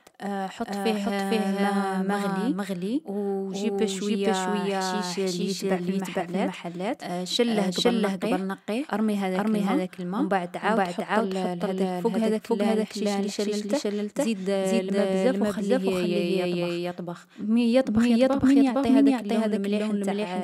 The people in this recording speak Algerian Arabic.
حط فيه ما مغلي. و جيب شوية حشيش لي يتباع في المحلات شلّله قبل نقّيه. ارمي هاذاك الما. و مبعد عاود حط الـ هاذاك فوق هاذاك الـ الحشيش لي شلّلته، زيد الما بزاف و خليه يـ يـ يطبخ. مـ يطبخ يطبخ، من يعطي هاذاك اللون المليح